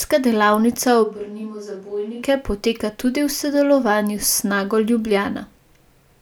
delavnica Obrnimo zabojnike poteka tudi v sodelovanju s Snago Ljubljana.